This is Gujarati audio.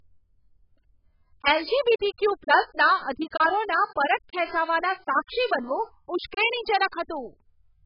એલ.જી.બી.ટી.ક્યુ.પ્લસના અધિકારોના પરત ખેંચાવાના સાક્ષી બનવું ઉશ્કેરણીજનક હતું.